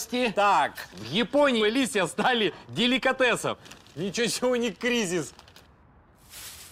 Так, в Японии листья стали деликатесом. Ничего себе у них кризис.